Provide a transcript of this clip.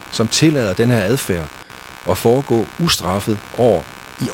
som tillader den her adfærd at foregå ustraffet år i